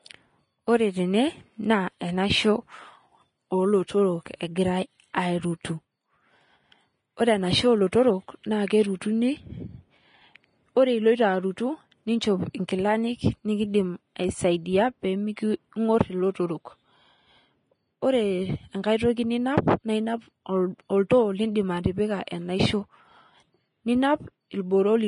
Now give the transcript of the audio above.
Ore tene naa enaisho oolotorok egirae aarutu, ore enaisho oolotorok naa kerutuni ore oloito arutu nichop inkilani nikindim aisaidia pee mikingor ilotorok ,ore enkae toki ninap naa inap olto lindim atipika enaisho, ninap irboro